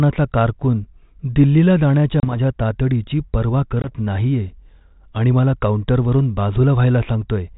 कारकून दिल्लीला जाण्याच्या माझ्या तातडीची पर्वा करत नाहीये आणि मला काउंटरवरून बाजूला व्हायला सांगतोय,